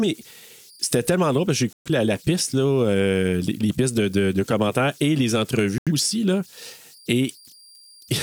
mais c'était tellement drôle parce que j'ai écouté la, piste, là, euh, les, pistes de, commentaires et les entrevues aussi. Là. Et